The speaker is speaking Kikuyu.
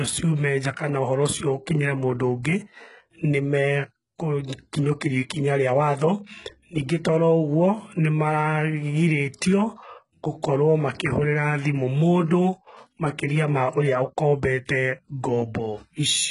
ciume nja kana ũhoro ũcio ũkinyĩre mũndũ ũngĩ, nĩmekũkinyũkĩrio ikinya rĩa watho, ningĩ to oroũguo, nĩmaragirĩtio gũkorũo makĩhũrĩra thimũ mũndũ makĩria ma ũrĩa ũkombete ngombo icio.